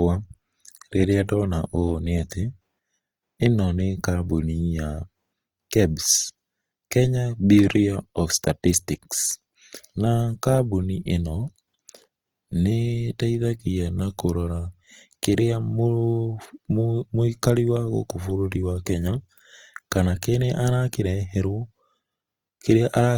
rĩrĩa ndona ũũ nĩ atĩ ĩno nĩ kambũnĩ ya KEBS Kenya Bureau of Statistics na kambũnĩ ĩno nĩ ĩteithagĩa na kũrora kĩrĩa mũĩkarĩ wa gũkũ bũrũrĩ wa Kenya kana kĩrĩa arakĩreherwo, kĩrĩa